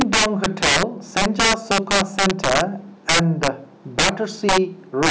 Dong Hotel Senja Soka Centre and Battersea